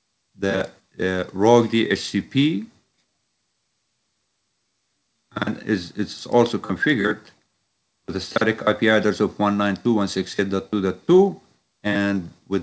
the uh, rogue DHCP and is, it's also configured with the static IP address of 192.168.2.2 and with